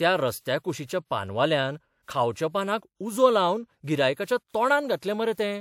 त्या रस्त्या कुशीच्या पानवाल्यान खावच्या पानाक उजो लावन गिरायकाच्या तोंडांत घातलें मरे तें!